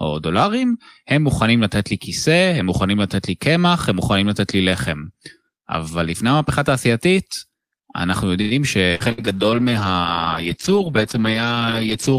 או דולרים, הם מוכנים לתת לי כיסא, הם מוכנים לתת לי קמח, הם מוכנים לתת לי לחם. אבל לפני המהפכה התעשייתית, אנחנו יודעים שחלק גדול מהייצור בעצם היה ייצור